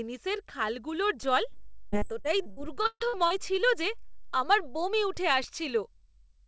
ভেনিসের খালগুলোর জল এতটাই দুর্গন্ধময় ছিল যে আমার বমি উঠে আসছিল।